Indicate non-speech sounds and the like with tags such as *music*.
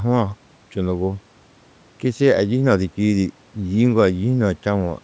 dahuã čunubu, *noise* kiši ayî hunã du čîidi, yî ŋgo ayî čawo